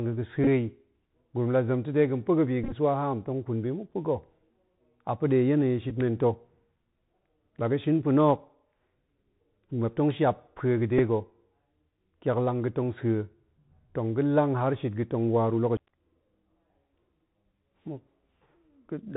ga̱, ga̱ sa̱e i. gurum la zem ta̱ ɗe ga̱ pa̱ ga̱ bi swa haam tong ƙun bi muk pa̱ ga̱. a pa̱ ɗe yenayi shit men ta̱. la ga̱ shin pa̱na̱ hok. muop tong shiap pue ga̱ de ga̱, ƙiaklang ga̱ tong sa̱e. tong ga̱ lang har shit ga̱ tong wa ruu lakash.